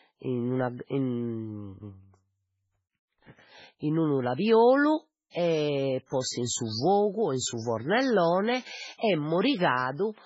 in una in unu labiolu e postu in su fogu o in su e morigadu